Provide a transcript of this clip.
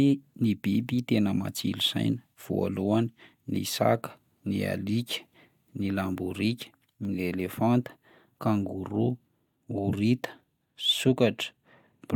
ny biby tena matsilo saina: voalohany ny saka, ny alika, ny lambondriaka, ny elefanta, kangoroa, horita, sokatra,